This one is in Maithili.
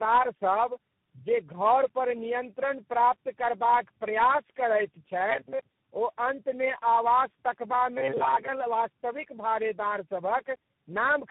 सभ जे घर पर नियन्त्रण प्राप्त करबाक प्रयास करैत छथि ओ अन्तमे आवास तकबामे लागल वास्तविक भाड़ेदार सभक नाम